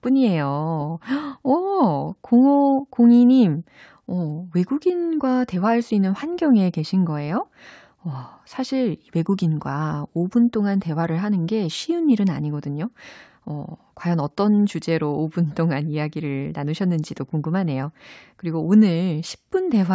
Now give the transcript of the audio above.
덕분이에요. 오, 어, 0502님, 어, 외국인과 대화할 수 있는 환경에 계신 거예요? 와, 어, 사실 외국인과 5분 동안 대화를 하는 게 쉬운 일은 아니거든요. 어, 과연 어떤 주제로 5분 동안 이야기를 나누셨는지도 궁금하네요. 그리고 오늘 10분 대화에